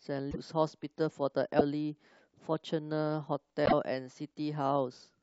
Saint Luke's Hospital for the Elderly Fortuna Hotel and City House